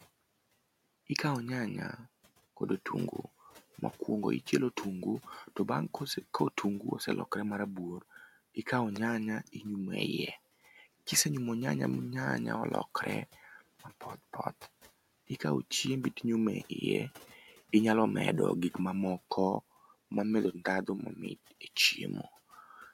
ikawo nyanya kod otungu, mokuong'o ichielo otungu to kotungu oselokore marabuor, ikawo nyanya inyume iye kisenyumo nyanya mi nyanya olokre mapoth poth tik kawo chiembi tinyume iye inyalo medo gik mamoko mag medo dhandhu mamit e chiemo